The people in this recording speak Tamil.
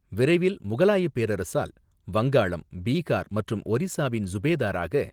விரைவில் முகலாயப் பேரரசரால் வங்காளம், பீகார் மற்றும் ஒரிசாவின் சுபேதராக